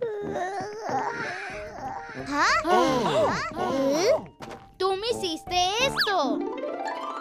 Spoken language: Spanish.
¿Ah? ¡Oh! ¿Eh? ¡Tú me hiciste esto!